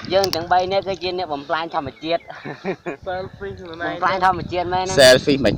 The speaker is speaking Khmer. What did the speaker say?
យើងទាំង3នាក់គឺជាអ្នកបំផ្លាញធម្មជាតិ selfie ខ្លួនឯងបំផ្លាញធម្មជាតិមែនណា selfie មិន